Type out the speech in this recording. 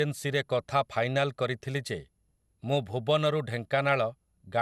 ଏଜେନ୍ସିରେ କଥା ଫାଇନାଲ୍ କରିଥିଲି ଯେ ମୁଁ ଭୁବନରୁ ଢେଙ୍କାନାଳ